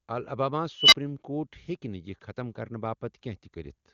Alabama supreme court ہٮ۪کہِ نہٕ یہِ ختٕم کرنہٕ باپتھ کینٛہہ تہِ کٔرِتھ۔